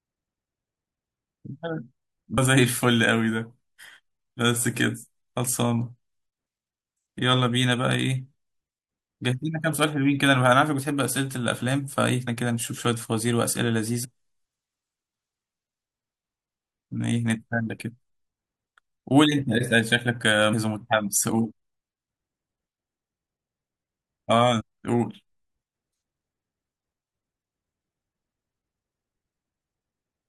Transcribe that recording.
ده زي الفل قوي ده بس كده خلصانة يلا بينا بقى ايه جاهزين كام سؤال حلوين كده انا عارفك بتحب أسئلة الأفلام فايه تعالى كده نشوف شوية فوازير وأسئلة لذيذة إن ايه نتسلى كده قول انت اسأل شكلك آه، مجهز ومتحمس قول اه قول